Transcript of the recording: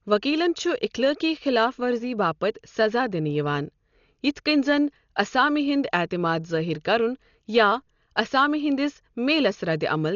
وكیلن چھٗ اِخلٲقی خلاف ورزی باپت سزا دِ نہٕ یوان یِتھۍ كٕنۍ زن اسامہِ ہند اعتماد ظٲہِر كرُن یا اسامہِِ ہندِس میلس ردِعمل